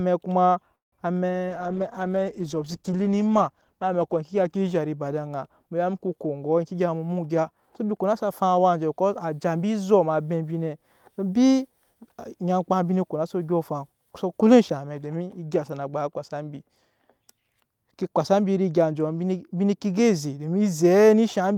kuma ezɔp seke li no maa em'amɛkɔ eŋke egya ke zhat eba ed'aŋa mu ya mu ko ko egɔ eŋke egya mu kuma mu gya, so mbi konase afaŋ awa anjɔ cose a ja mbi ezɔp em'abe mbi nɛ mbi nyankpa mbi nee konase odyɔŋ afaŋ kullum eenshɛ amɛk domin egya sana gba kpasa mbi. Ke kpasa mbi iri egya enjɔ embi nee ke go eze domin ezeɛ ne shaŋ